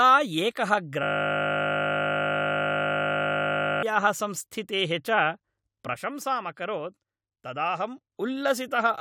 एकः स्वच्छतायाः संस्थितेः च प्रशंसाम् अकरोत् तदाहम् उल्लसितः